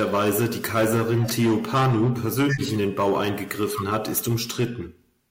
möglicherweise die Kaiserin Theophanu persönlich in den Bau eingegriffen hat, ist umstritten.